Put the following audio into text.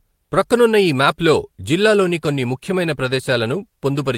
ప్రక్కనున్న ఈ మ్యాప్లో జిల్లాలోని కొన్ని ముఖ్యమైన ప్రదేశాలను పొందుపరిచారు.